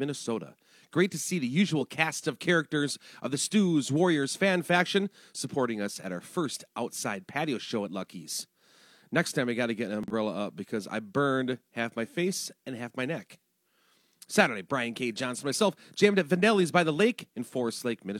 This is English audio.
Minnesota. Great to see the usual cast of characters of the Stews Warriors fan faction supporting us at our first outside patio show at Lucky's. Next time, I got to get an umbrella up because I burned half my face and half my neck. Saturday, Brian K. Johnson, myself, jammed at Vannelli's by the lake in Forest Lake,